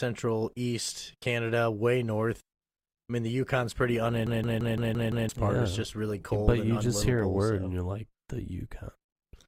central east Canada, way north. I mean, the Yukon's pretty uninhabited most part. Yeah. It's just really cold. But you just hear a word so. and you're like, the Yukon